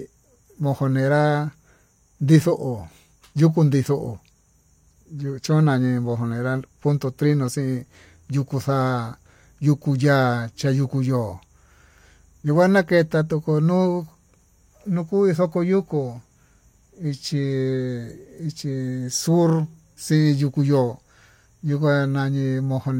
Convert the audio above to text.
monjonerá ndijo o'on yukundixo'ó yuu chón nani monjonerá junto trino xii yukuxa'a yukuu ya'á, chayukuu yo'ó nikuan naketa yukuu nuu nukuu xuku yukú ichi ichi sur xii yuku yo'ó, yuu ku nani monjonerá